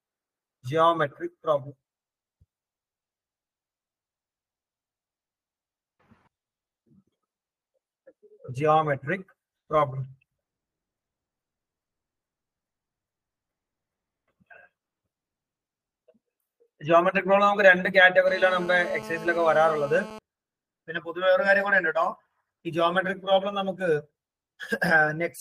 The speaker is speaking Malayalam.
geometric problem geometric problem geometric problem നമുക്ക് രണ്ട് കാറ്റഗറിയിലാണ് നമ്മുടെ എക്സസൈസിലൊക്കെ വരാറുള്ളത് പിന്നെ പൊതുവെ വേറെ കാര്യം കൂടെ ഉണ്ട് കേട്ടോ ഈ ജിയോമെട്രിക് പ്രോബ്ലം നമുക്ക് നെക്സ്റ്റ്